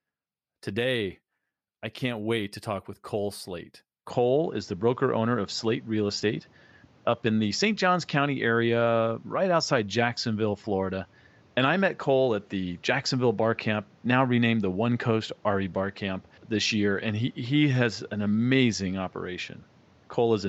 Today, I can't wait to talk with Cole Slate. Cole is the broker owner of Slate Real Estate up in the St. Johns County area, right outside Jacksonville, Florida. And I met Cole at the Jacksonville Bar Camp, now renamed the One Coast RE Bar Camp this year. And he, he has an amazing operation Cole is a